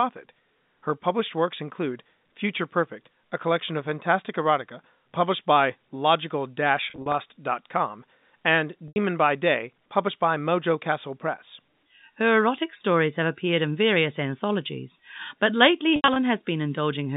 profit. Her published works include Future Perfect, a collection of fantastic erotica published by logical lust.com, and Demon by Day, published by Mojo Castle Press. Her erotic stories have appeared in various anthologies, but lately Helen has been indulging